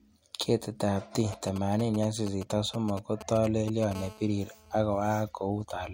Ketitab T83 ko tolelion nebirir agoak kou